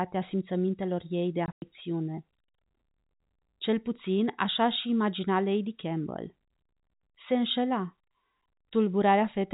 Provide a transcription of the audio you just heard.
simțămintelor ei de afecțiune. Cel puțin așa și imagina Lady Campbell. Se înșela. Tulburarea fetei